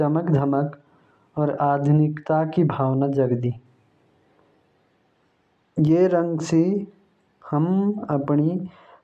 चमक-धमक और आधुनिकता क भावना जागदा। यु रंग अपण